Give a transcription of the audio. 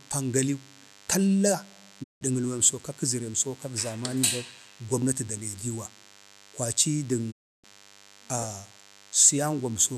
pangaliw, talla alwemso kaykəzərenəmso kag zaman gomntati da nee diiwa, kwaci dən siyangwamso